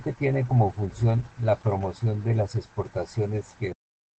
tiene como función la promoción de las exportaciones que